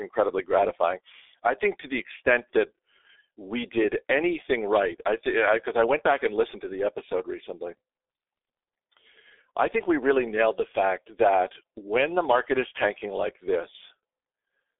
incredibly gratifying. I think to the extent that we did anything right. I think because I went back and listened to the episode recently. I think we really nailed the fact that when the market is tanking like this,